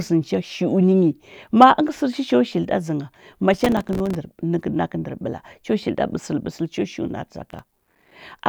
zɚndɚ chashi’uni nyi ma’a ɚngɚ sɚr shisho shili ɗa dzɚngha ma cha na ko no ndɚr nɚkɚ ndɚr ɓɚla cho shili ɗa ɓɚsɚl ɓɚsɚl cho shi’uar dzaka